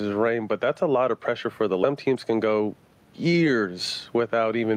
reign, but that's a lot of pressure for the some teams can go years without even